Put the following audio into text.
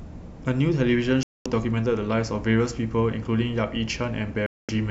A New television documented The Lives of various People including Yap Ee Chian and Beurel Jean